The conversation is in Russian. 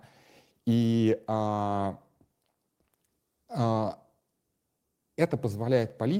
И а, а, это позволяет